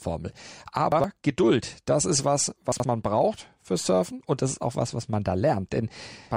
Aber Geduld, das ist was, was man braucht für Surfen und das ist auch was, was man da lernt. Denn beim